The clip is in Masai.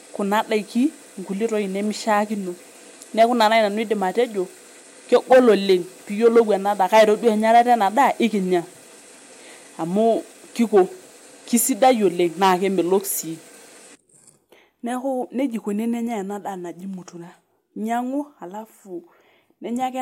kuna daikin ingulie tokitin nimishaakino. Neeku ina naai nanu aidim atejo, kegol oleng' piiyiolou endaa, kake todua enyatata ena daa naa ikinya.,amu kisidai oleng' naa kemelok sii. Neeku nejia eikoni enenyai ena daa naji mutura, inyiangu ninya ake